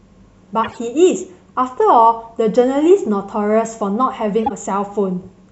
but he is after all the journalist notorious for not having a cellphone